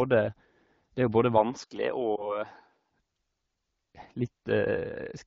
både det er jo både vanskelig og litt